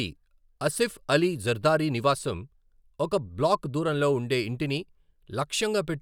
as if Ali Zardari నివాసం, ఒక block దూరంలో ఉండే ఇంటిని, లక్ష్యంగా